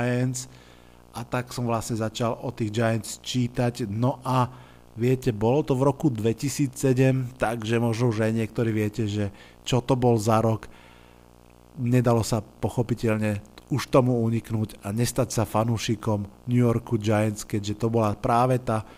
Giants. A tak som vlastne začal o tých Giants čítať. No a viete, bolo to v roku 2007, takže možno už aj niektorí viete, že čo to bol za rok. Nedalo sa pochopiteľne už tomu uniknúť a nestať sa fanúšikom New Yorku Giants, keďže to bola práve tá